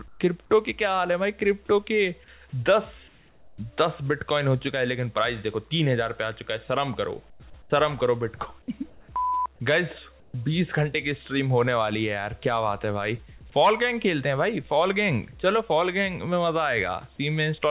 crypto के क्या हाल है भाई क्रिप्टो के दस दस बिटकॉइन हो चुका है लेकिन प्राइस देखो तीन हजार पे आ चुका है शर्म करो शर्म करो बिटकॉइन गाइस बीस घंटे की स्ट्रीम होने वाली है यार क्या बात है भाई फॉल गैंग खेलते हैं भाई फॉल गैंग चलो फॉल गैंग में मजा आएगा सीम में इंस्टॉल